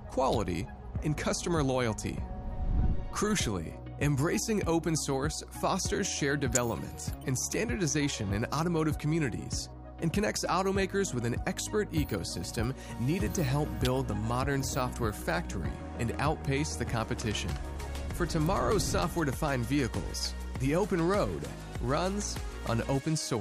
quality, and customer loyalty. Crucially, embracing open source fosters shared development and standardization in automotive communities and connects automakers with an expert ecosystem needed to help build the modern software factory and outpace the competition. For tomorrow's software-defined vehicles, the open road runs on open